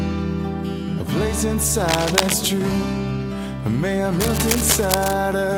A place inside that's true And may I melt inside of